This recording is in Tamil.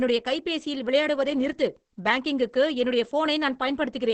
என்னுடைய கைப்பேசியில் விளையாடுவதை நிறுத்து. பேங்கிங்குக்கு என்னுடைய போனை நான் பயன்படுத்துகிறேன்.